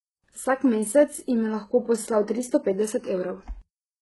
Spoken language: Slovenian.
Vsak mesec jim je lahko poslal tristo petdeset evrov.